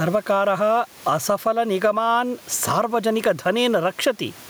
सर्वकारः असफलनिगमान् सार्वजनिकधनेन रक्षति